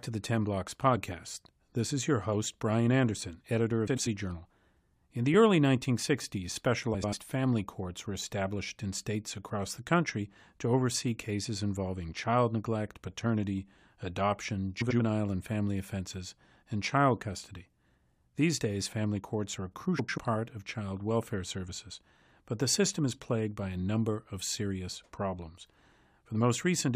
to the 10 Blocks podcast. This is your host, Brian Anderson, editor of City Journal. In the early 1960s, specialized family courts were established in states across the country to oversee cases involving child neglect, paternity, adoption, juvenile and family offenses, and child custody. These days, family courts are a crucial part of child welfare services, but the system is plagued by a number of serious problems. For the most recent